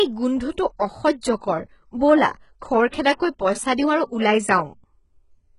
এই গোন্ধটো অসহ্যকৰ। ব'লা, খৰখেদাকৈ পইচা দিওঁ আৰু ওলাই যাওঁ।